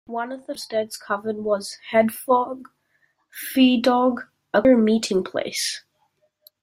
One of the farmsteads covered was Hafod Fadog, a meeting place.